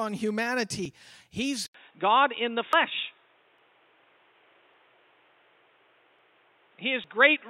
on humanity. He's God in the flesh. He is great